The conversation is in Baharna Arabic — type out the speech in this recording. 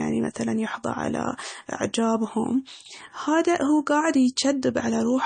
يعني مثلاً يحضى على إعجابهم، هاذا هو قاعد يجذب على روحه